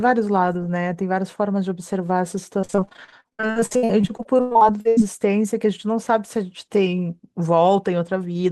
vários lados, né? Tem várias formas de observar essa situação. Mas, assim, eu digo por um lado da existência, que a gente não sabe se a gente tem volta em outra vida,